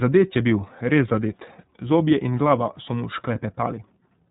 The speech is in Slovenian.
Zadet je bil, res zadet, zobje in glava so mu šklepetali.